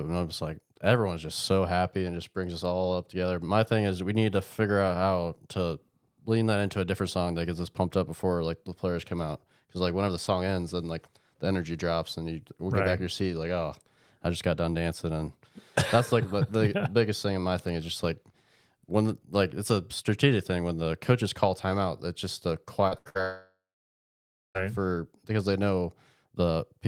it, and I'm just like, everyone's just so happy and just brings us all up together. My thing is we need to figure out how to lean that into a different song that gets us pumped up before like the players come out. Because like whenever the song ends, then like the energy drops and you will get right. back your seat like oh I just got done dancing and that's like the, the biggest thing in my thing is just like when the, like it's a strategic thing when the coaches call timeout it's just to quiet the crowd right. for because they know the